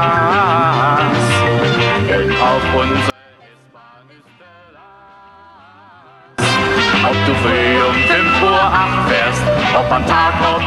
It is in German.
Spaß unsere S-Bahn ist Belas. Ob du früh um 5 Uhr abfährst, ob am Tag, ob